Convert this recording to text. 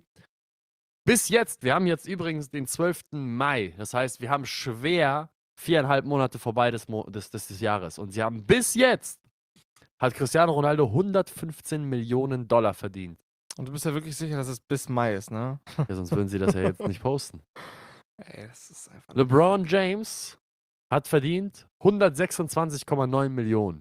Bis jetzt, wir haben jetzt übrigens den 12. Mai, das heißt, wir haben schwer viereinhalb Monate vorbei des, Mo des, des, des Jahres und sie haben bis jetzt, hat Cristiano Ronaldo 115 Millionen Dollar verdient. Und du bist ja wirklich sicher, dass es bis Mai ist, ne? Ja, sonst würden sie das ja jetzt nicht posten. Ey, das ist einfach. LeBron James hat verdient 126,9 Millionen.